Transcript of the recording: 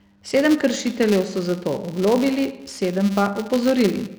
Sedem kršiteljev so zato oglobili, sedem pa opozorili.